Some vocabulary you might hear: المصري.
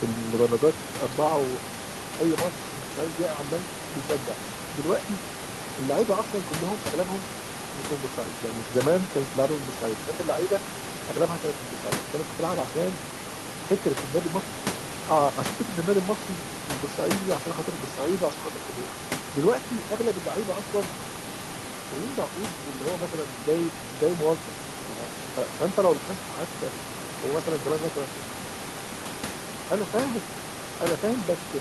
المدرجات أربعة وأي ماتش ال 90 دقيقة عمال بيشجع دلوقتي اللعيبة أصلا كلهم أغلبهم مش من بورسعيد يعني زمان كانت اللعيبة من بورسعيد فكانت اللعيبة أغلبها كانت من بورسعيد فكانت بتلعب عشان فكرة النادي المصري اه عشان فكره النادي المصري البورسعيدي وعشان خاطر البورسعيد وعشان خاطر الجمهور دلوقتي اغلب اللعيبه اصلا جايين بعقود اللي هو مثلا جاي جاي موظف ف... ف... فانت لو لاحظت حتى هو مثلا زمان مثلا انا فاهم انا فاهم بس